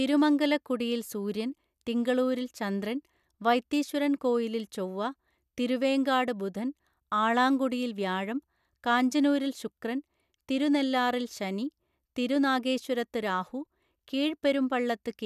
തിരുമംഗലക്കുടിയിൽ സൂര്യൻ തിങ്കളൂരിൽ ചന്ദ്രൻ വൈത്തീശ്വരൻ കോയിലിൽ ചൊവ്വ തിരുവേങ്കാട് ബുധൻ ആളാങ്കുടിയിൽ വ്യാഴം കാഞ്ചനൂരിൽ ശുക്രൻ തിരുനെല്ലാറിൽ ശനി തിരുനാഗേശ്വരത്ത് രാഹു കീഴ്പെരുംപള്ളത്ത്